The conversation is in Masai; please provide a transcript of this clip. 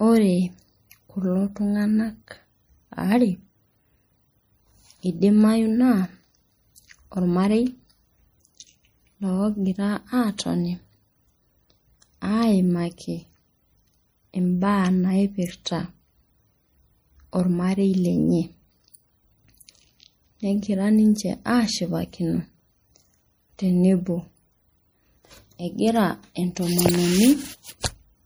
Ore kulo tunganak aare idimayu na ormarei ligira atoni aimaki mbaa naipirta ormarei lenye negira ninche ashipakino temebo egira entomononi